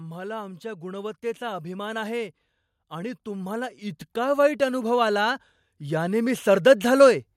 आम्हाला आमच्या गुणवत्तेचा अभिमान आहे आणि तुम्हाला इतका वाईट अनुभव आला याने मी सर्दच झालोय.